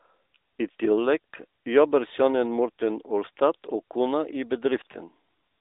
I tillegg jobber sønnen Morten Orstad og kona i bedriften.